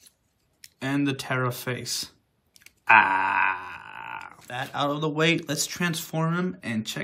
and the Terra face. Ah, that out of the way. Let's transform him and check